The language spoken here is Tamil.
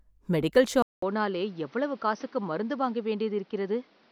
மெடிக்கல் ஷாப் போனாலே எவ்வளவு காசுக்கு மருந்து வாங்க வேண்டியது இருக்கிறது.